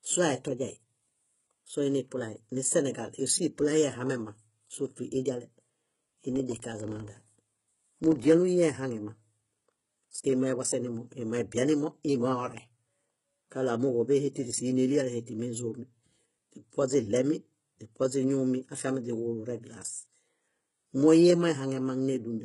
sua etoźay, soini iplai, ni seneġal, ósuhi iplai ehamemaŋ, súrtu íi diale, íi nidi kazama dae. Múdialui íi ehaŋemaŋ, paske íi moeḃosenimo, íi mebinimo, íi moeore, kaɭo amooġo óḃehe tíri si íi nélialehe tími ézomi. Źipuo źiɭemi, źipuo źiñumi afiami źiġulu eglas. Móo ii mehaŋemaŋ nédundai,